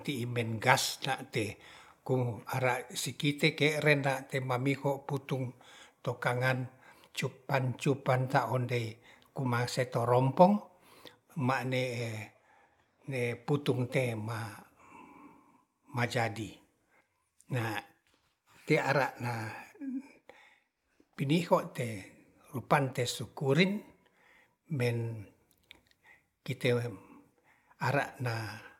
ti'i men gas na te ko ara sikite ke'ren na te mamiho putung to kangan cupan-cupan ta ondei kumase torompong mane putung te ma majadi na te ara na piniho te rupante sukurin ben kite ara na